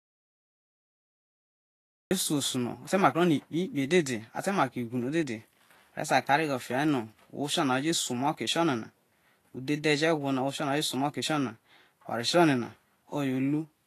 re suo osu no te make ro̱no̱ ikpe ikpe dede a t meke wu are gbe kareghe fio osu ye no owho tio na je su o mai oki tio na udhedhe jo̱ e̱gwo ma owho tiona je su omai oketiona owar tiona oye ohe